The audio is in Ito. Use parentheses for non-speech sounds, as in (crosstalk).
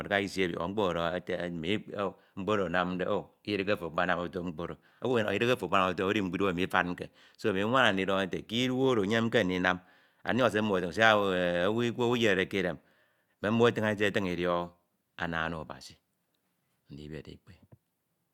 ọ eka Isi ebi (unintelligible) or mkpo emi ọdọhọde ete mkpo oro anam oh kidihe afo akpanam uto mkpo oro owu oro ọdọhọde Idihe ofo akpanam uto mkpo oro edi mme Idu emi mifanke so ami nwana ndidọho ete k’idu oro nyemke ndinam and ndiọñọke se mmo anam siak Ikwe owu eyiede ke edem me mmo afin eti afiñ Idiọk o ama ono Abasi ndibiere Ikpe.